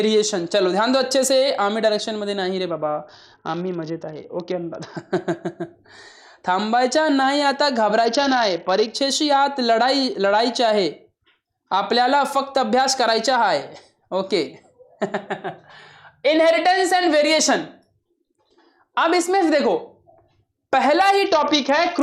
variation चलो ध्यान दो अच्छे से आम्मी डायरेक्शन मे नहीं रे बाबा आम्मी मजे है ओके अनुराधा थांबायच्या नाही आता घाबरायच्या नाही परीक्षेशी आत लड़ाई लड़ाई आहे आपल्याला फक्त अभ्यास करायचा आहे ओके इनहेरिटेंस एंड वेरिएशन अब इसमें देखो पहला ही टॉपिक है